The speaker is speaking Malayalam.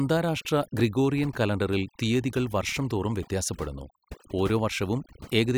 അന്താരാഷ്ട്ര ഗ്രിഗോറിയൻ കലണ്ടറിൽ തീയതികൾ വർഷം തോറും വ്യത്യാസപ്പെടുന്നു, ഓരോ വർഷവും